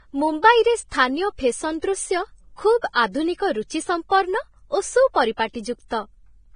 ମୁମ୍ବାଇରେ ସ୍ଥାନୀୟ ଫେସନ୍ ଦୃଶ୍ୟ ଖୁବ୍ ଆଧୁନିକ ରୁଚି ସମ୍ପନ୍ନ ଓ ସୁପରିପାଟୀଯୁକ୍ତ